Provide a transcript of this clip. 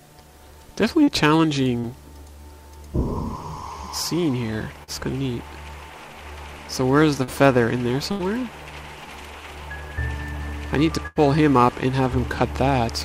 Definitely a challenging scene here. It's kind of neat. So where's the feather? In there somewhere? I need to pull him up and have him cut that, so